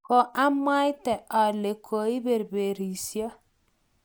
koamwaite ale koiberberisio